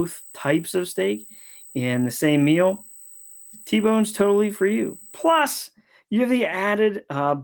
types of steak in the same meal, T bone's totally for you. Plus, you have the added uh,